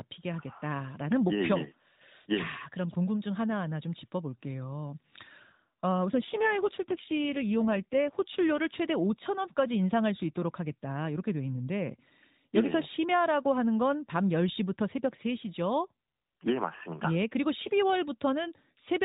잡히게 하겠다라는 목표. 예, 예. 자, 예. 그럼 궁금증 하나하나 좀 짚어볼게요. 어, 우선 심야의 호출 택시를 이용할 때 호출료를 최대 5천 원까지 인상할 수 있도록 하겠다. 이렇게 돼 있는데 여기서 예. 심야라고 하는 건 밤 10시부터 새벽 3시죠? 예, 맞습니다. 예, 그리고 12월부터는 새벽